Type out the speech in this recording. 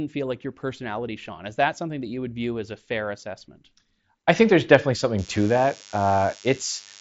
feel like your personality Sean. Is that something that you would view as a fair assessment? I think there's definitely something to that. Uh, it's